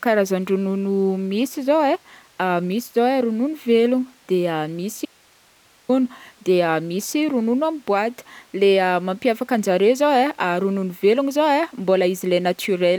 Karazan-dronono misy e, misy zao e ronono velogno, de misy ronono, de misy ronono amy boaty, leha mampiavaka zare zao e, ronono velogno zao e mbola izy le naturel